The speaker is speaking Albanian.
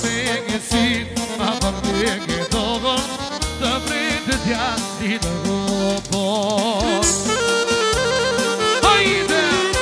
ding is niet, maar De